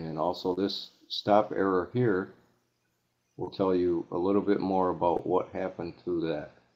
and also this stop error here will tell you a little bit more about what happened to that